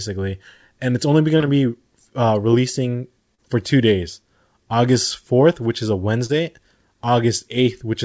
basically, and it's only going to be uh, releasing for two days, August fourth, which is a Wednesday, August eighth, which